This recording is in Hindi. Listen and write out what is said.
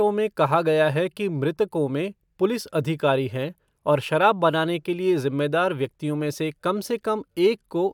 में कहा गया है कि मृतकों में पुलिस अधिकारी हैं, और शराब बनाने के लिए जिम्मेदार व्यक्तियों में से कम से कम एक को